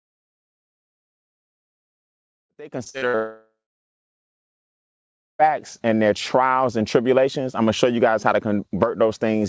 I convert individuals from um, what they consider setbacks and their trials and tribulations, I'm going to show you guys how to convert those things